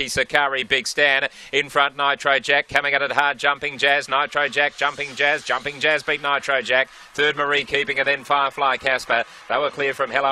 Sakari, Big Stan in front. Nitro Jack coming at it hard, Jumping Jazz, Nitro Jack, Jumping Jazz, Jumping Jazz beat Nitro Jack. Third, Marie keeping it, then Firefly Casper. They were clear from Hello,